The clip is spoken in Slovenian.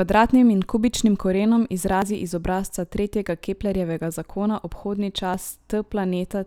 kvadratnim in kubičnim korenom izrazi iz obrazca tretjega Keplerjevega zakona obhodni čas T planeta